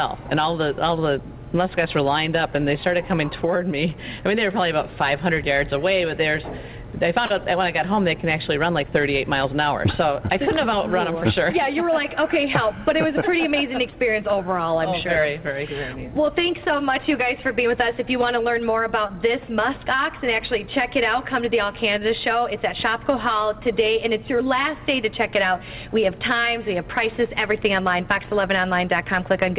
and all the all the musk were lined up, and they started coming toward me. I mean, they were probably about 500 yards away, but there's I found out when I got home they can actually run like 38 miles an hour. So I couldn't have outrun them for sure. Yeah, you were like, okay, help. But it was a pretty amazing experience overall, I'm oh, sure. Very, very, good. Well, thanks so much, you guys, for being with us. If you want to learn more about this musk ox and actually check it out, come to the All Canada show. It's at Shopko Hall today, and it's your last day to check it out. We have times, we have prices, everything online. Fox11online.com. Click on